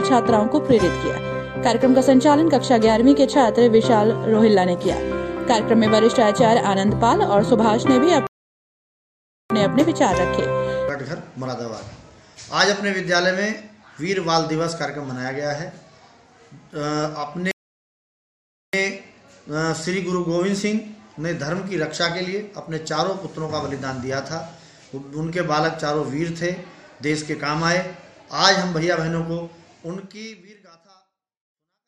छात्राओं को प्रेरित किया कार्यक्रम का संचालन कक्षा ग्यारहवीं के छात्र विशाल रोहिल्ला ने किया कार्यक्रम में वरिष्ठ आचार्य आनंद पाल और सुभाष ने भी अपने अपने विचार रखे घर मुरादाबाद आज अपने विद्यालय में वीर बाल दिवस कार्यक्रम मनाया गया है अपने श्री गुरु गोविंद सिंह ने धर्म की रक्षा के लिए अपने चारों पुत्रों का बलिदान दिया था उनके बालक चारों वीर थे देश के काम आए आज हम भैया बहनों को उनकी वीर गाथा सुना